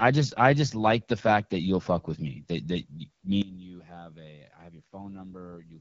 I just, I just like the fact that you'll fuck with me. That that me and you have a, I have your phone number. You